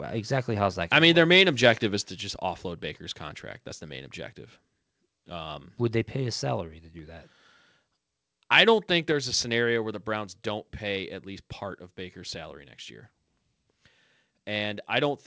exactly how's that? I mean, work? their main objective is to just offload Baker's contract. That's the main objective. Um, Would they pay a salary to do that? I don't think there's a scenario where the Browns don't pay at least part of Baker's salary next year. And I don't